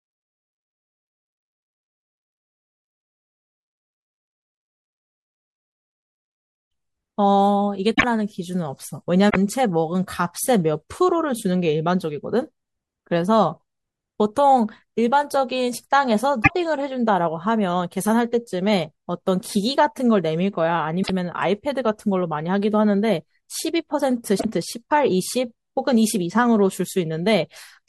어, 이게 얼마라는 기준은 없어. 왜냐면 전체 먹은 값의 몇 프로를 주는 게 일반적이거든? 그래서 보통 일반적인 식당에서 서빙을 해준다라고 하면 계산할 때쯤에 어떤 기기 같은 걸 내밀 거야. 아니면 요즘에는 아이패드 같은 걸로 많이 하기도 하는데, 12%, 18, 20, 혹은 20 이상으로 줄 수 있는데,